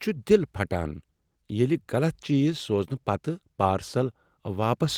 چھُ دل پھٹان ییٚلہ غلط چیز سوزنہ پتہ پارسل واپس